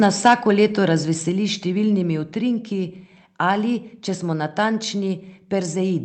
nas vsako leto razveseli s številnimi utrinki, ali, če smo natančni, perzeidi.